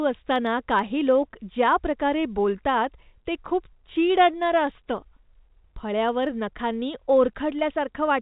असताना काही लोक ज्या प्रकारे बोलतात ते खूप चीड आणणारं असतं, फळ्यावर नखांनी ओरखडल्यासारखं